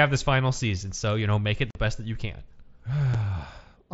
have this final season, so you know, make it the best that you can.